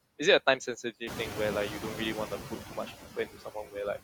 is it a time sensitive thing where like you don't really want to put too much effort into someone where like